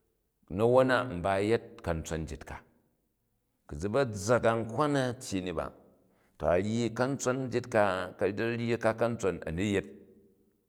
nawon na, mba a̱ yet kantson njit ka, ku zi ba zza̱k a kwna na tyyi in ba, to a ryi kantson njit ka, ku̱ du ryi kantson a̱ni yet